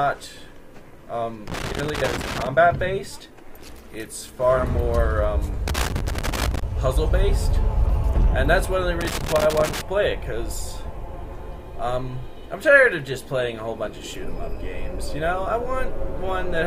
not um, nearly as combat based. It's far more um, puzzle based. And that's one of the reasons why I wanted to play it, because um, I'm tired of just playing a whole bunch of shoot 'em up games. You know, I want one that